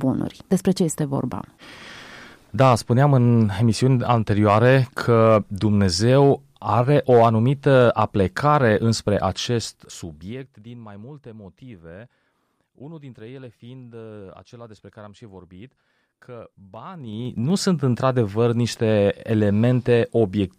bunuri. Despre ce este vorba? Da, spuneam în emisiuni anterioare că Dumnezeu are o anumită aplecare înspre acest subiect din mai multe motive, unul dintre ele fiind uh, acela despre care am și vorbit, că banii nu sunt într-adevăr niște elemente obiective